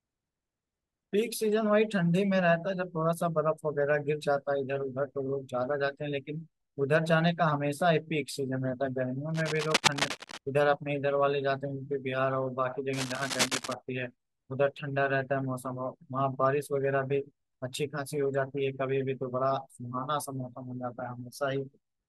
peak season वही ठंडी में रहता है जब थोड़ा सा बर्फ वगैरह गिर जाता है इधर उधर तो लोग ज्यादा जाते हैं लेकिन उधर जाने का हमेशा ही पीक सीजन रहता है गर्मियों में भी लोग ठंड इधर अपने इधर वाले जाते हैं उनके बिहार और बाकी जगह जहाँ गर्मी पड़ती है उधर ठंडा रहता है मौसम और वहाँ बारिश वगैरह भी अच्छी खासी हो जाती है कभी भी तो बड़ा सुहाना सा मौसम हो जाता है हमेशा ही